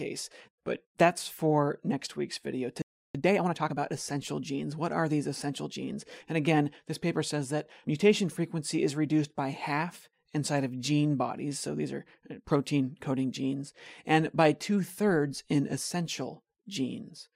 case. But that's for next week's video. Today, I want to talk about essential genes. What are these essential genes? And again, this paper says that mutation frequency is reduced by half inside of gene bodies. So these are uh, protein coding genes, and by two thirds in essential genes.